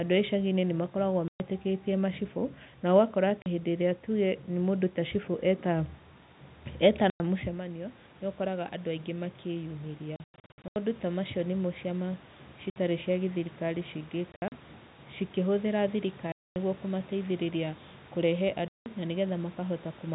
andũ a icagi-inĩ nĩ makoragwo metĩkĩtie macibũ, na ũgakora atĩ hĩndĩ ĩrĩa tuge nĩ mũndũ ta cibũ eta etana mũcemanio, nĩ ũkoraga andũ aingĩ makĩyumĩria. Maũndũ ta macio nĩmo ciama citarĩ cia gĩthirikari cingĩka, cikĩhũthĩra thirikari nĩguo kũmateithĩrĩa kũrehe andũ, na nĩgetha makahota